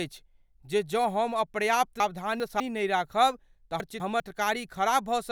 जे जँ हम पर्याप्त सावधानी नहि राखब तँ हमर चित्रकारी खराब भऽ